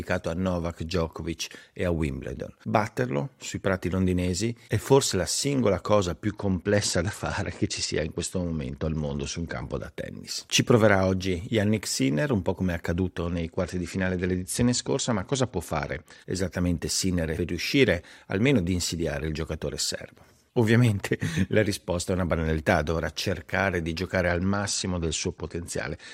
applicato a Novak Djokovic e a Wimbledon. Batterlo sui prati londinesi è forse la singola cosa più complessa da fare che ci sia in questo momento al mondo su un campo da tennis. Ci proverà oggi Yannick Sinner, un po' come è accaduto nei quarti di finale dell'edizione scorsa, ma cosa può fare esattamente Sinner per riuscire almeno ad insidiare il giocatore serbo? Ovviamente la risposta è una banalità, dovrà cercare di giocare al massimo del suo potenziale,